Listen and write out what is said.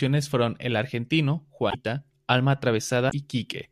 fueron "El Argentino", "Juanita", "Alma atravesada" y "Quique".